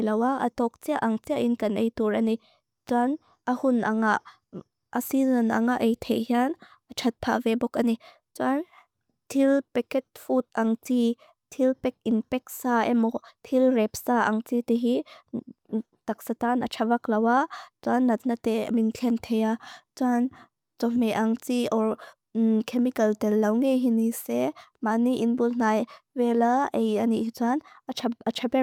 lawa atok tia ang tia in kan ei durani. Dwan ahun anga asilin anga ei tehian achat pavibok ani. Dwan thil peket food ang tsi, thil pek inpek saa emo, thil rep saa ang tsi tehi taksatan achabak lawa. Dwan natnate minken tia. Dwan tofmei ang tsi or chemical tenlaw ni hini se mani inbunthnai vila eiani dwan achaberani.